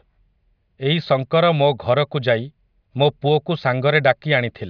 ଏଇ ଶଙ୍କର ମୋ ଘରକୁ ଯାଇ ମୋ ପୁଅକୁ ସାଙ୍ଗରେ ଡାକି ଆଣିଥିଲା